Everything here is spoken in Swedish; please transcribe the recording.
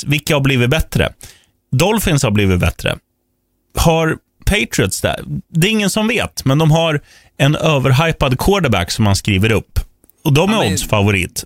Vilka har blivit bättre? Dolphins har blivit bättre. Har Patriots där? Det är ingen som vet, men de har en överhypad quarterback som man skriver upp. Och De är Odds favorit.